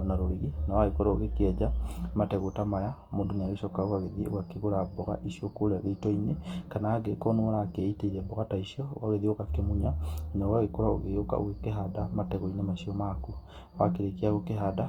na rũrigi. Na wagĩkorwo ũgĩkĩenja mategũ ta maya mũndũ nĩ agĩcokaga ũgagĩthiĩ ũgakĩgũra mboga icio kũrĩa gĩito-ini kana angĩkorwo nĩ we ũrakĩitĩire mboga ta icio ũgagĩthiĩ ũgakĩmunya na ũgakorwo, na ũgakorwo ũgĩgĩũka gũkĩhanda mategũ-inĩ macio maku. Wakĩrĩkia gũkĩhanda